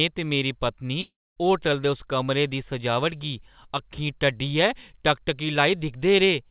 ते मेरी पत्नी होटलै दे उस कमरे दी सजावट गी अक्खीं टड्डियै टकटकी लाई दिखदे रेह्,